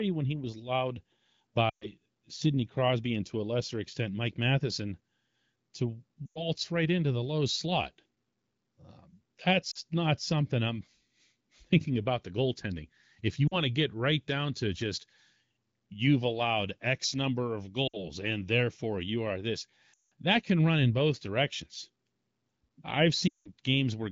when he was allowed by Sidney Crosby and to a lesser extent Mike Matheson to waltz right into the low slot. Uh, that's not something I'm thinking about the goaltending. If you want to get right down to just you've allowed X number of goals and therefore you are this, that can run in both directions. I've seen games where